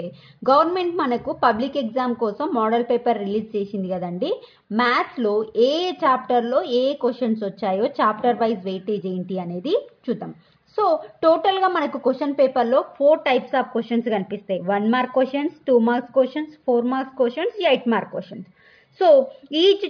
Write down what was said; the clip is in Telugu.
గవర్నమెంట్ మనకు పబ్లిక్ ఎగ్జామ్ కోసం మోడల్ పేపర్ రిలీజ్ చేసింది కదండి మ్యాథ్స్లో ఏ చాప్టర్లో ఏ క్వశ్చన్స్ వచ్చాయో చాప్టర్ వైజ్ వెయిటేజ్ ఏంటి అనేది చూద్దాం సో టోటల్గా మనకు క్వశ్చన్ పేపర్లో ఫోర్ టైప్స్ ఆఫ్ క్వశ్చన్స్ కనిపిస్తాయి one mark questions two marks questions four marks questions eight mark questions so each